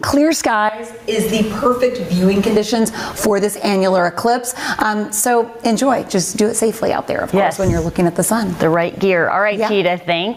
clear skies is the perfect viewing conditions for this annular eclipse. Um, so enjoy. Just do it safely out there, of yes. course, when you're looking at the sun. The right gear. All right, yeah. Chita, thank